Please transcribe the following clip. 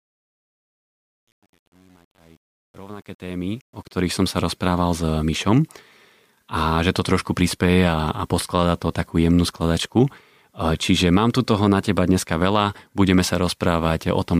veľmi sa teším, ako práve ty budeš vnímať aj rovnaké témy, o ktorých som sa rozprával s Myšom a že to trošku prispieje a, a posklada to takú jemnú skladačku. E, čiže mám tu toho na teba dneska veľa, budeme sa rozprávať o tom,